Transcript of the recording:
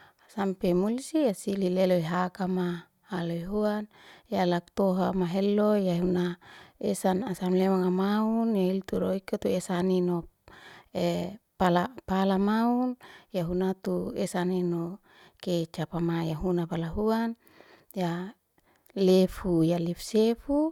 sampe munsia si lele loy akamaha loy huan ya lak toha ma heloy ya huna esan asam lemun amaun iltu roiko te asa anino. Pala pala maun ya hunan tu esa nino kecapma ya huna kala huan ya sefu, ya lef sefu